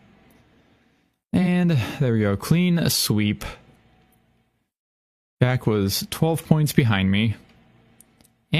And there we go. Clean sweep. Jack was 12 points behind me.